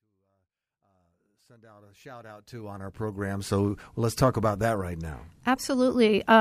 to uh, uh, send out a shout out to on our program. So let's talk about that right now. Absolutely. Uh,